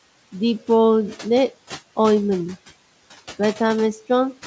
Dipropionate Ointment Betamethasone